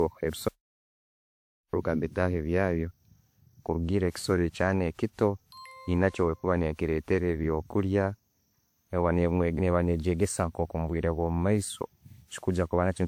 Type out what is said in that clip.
ebisoro kuruga omubitayibyayo kurugira ekisoro ekyana ekito, nyenayakyo bwekuba nekiretera ebyo'kulya, eba negyegeza nka omubwire bwomumaiso, chikuba nikyo chiba